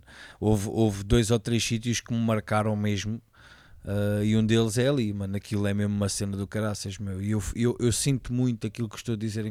Houve, houve dois ou três sítios que me marcaram mesmo uh, e um deles é ali, mano. Aquilo é mesmo uma cena do caraças, meu. E eu, eu, eu, sinto muito aquilo que estou a dizer em